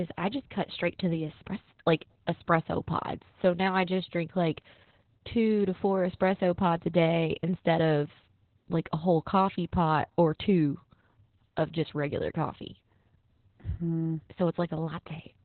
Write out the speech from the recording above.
I just cut straight to the espresso, like espresso pods. So now I just drink like two to four espresso pods a day instead of like a whole coffee pot or two of just regular coffee. Mm-hmm. So it's like a latte